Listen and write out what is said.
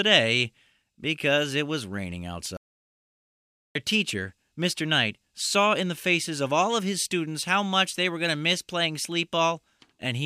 today because it was raining outside. Their teacher, Mr. Knight, saw in the faces of all of his students how much they were going to miss playing sleep ball, and he